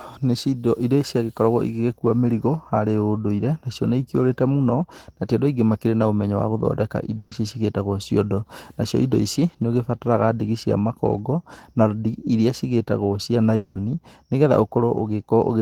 nĩcio indo iria ciagĩkoragwo igĩkuua mĩrigo harĩ ũndũire. Nacio nĩikĩũrĩte mũno na ti andũ aingĩ marĩ na ũmenyo wa gũthondeka indo ici cigĩtagwo ciondo. Nacio indo ici, nĩũgĩbataraga ndigi cia makongo na rodi iria cigĩtagwo cia naironi, nĩgetha ũgĩgĩkorwo